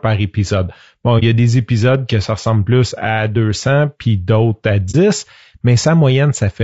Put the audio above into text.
par épisode. Bon, il y a des épisodes que ça ressemble plus à 200, puis d'autres à 10, mais sa moyenne, ça fait